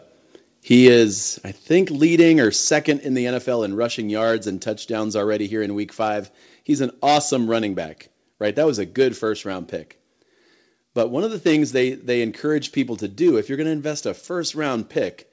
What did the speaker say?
he is, I think, leading or second in the NFL in rushing yards and touchdowns already here in week five. He's an awesome running back, right? That was a good first round pick. But one of the things they, they encourage people to do if you're going to invest a first round pick